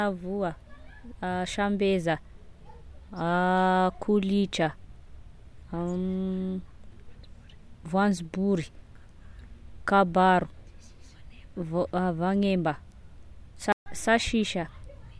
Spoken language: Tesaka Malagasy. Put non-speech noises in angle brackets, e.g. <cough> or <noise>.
voa: <hesitation> sambeza, <hesitation> kolitra, <hesitation> voanzobory, kabaro, voa-vagnemba, tsa- sasisa,